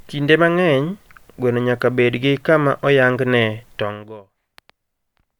Kinde mang'eny, gweno nyaka bed gi kama oyang ne tong'go.